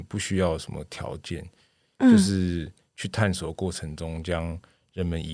不需要什么条件，就是去探索过程中将人们遗